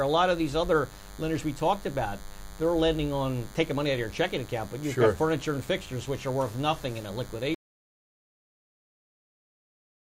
a lot of these other lenders lenders we talked about, they're lending on taking money out of your checking account, but you've sure. got furniture and fixtures which are worth nothing in a liquidation